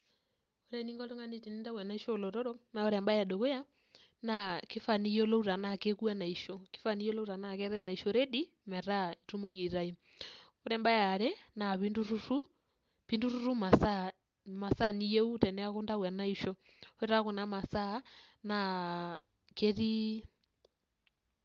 Ore eninko oltungani tenintayu enaisho oolotorok naa ore imbae edukuya, naa kifaa niyiolou tenaa kewo enaisho, kifaa niyiolou tenaa ketaa enaisho ready metaa itumoki aitayu. Ore embae eare, naa naa pintururu imasaa neyieu teneeku intayu ena aisho, ore taa kuna masaa naa ketii